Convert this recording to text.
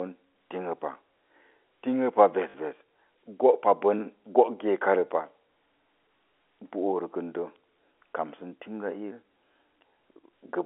zoon tinglə pa tinglə pa ves ves go'pa ɓən gó geka rə pa n pa orəkən də kamsə timr ra iil gə